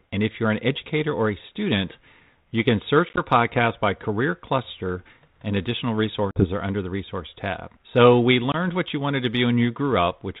And if you're an educator or a student, you can search for podcasts by career cluster and additional resources are under the resource tab. So we learned what you wanted to be when you grew up, which